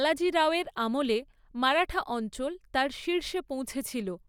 বালাজি রাও এর আমলে মারাঠা অঞ্চল তার শীর্ষে পৌঁছেছিল।